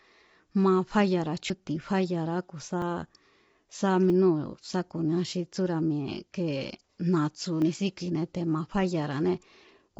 ma fáyara̱a chjúti̱ fayara̱a ku̱sá sá minúu̱ sá ku̱nia xi tsúra̱ mi̱e̱ kee na̱tsu̱ ni̱sikuine̱ te̱ ma fáyara̱anee̱